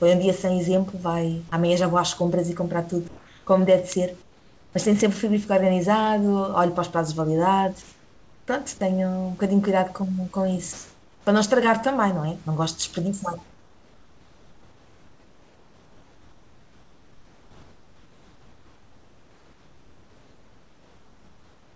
foi um dia sem exemplo, vai, amanhã já vou às compras e comprar tudo como deve de ser. Mas tenho sempre o frigorífico organizado, olho para os prazos de validade, Pronto, tenho um bocadinho cuidado com, com isso. Para não estragar também, não é? Não gosto de desperdiçar.